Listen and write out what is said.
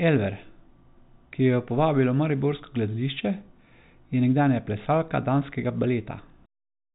Elver, ki jo je povabilo mariborsko gledališče, je nekdanja plesalka danskega baleta.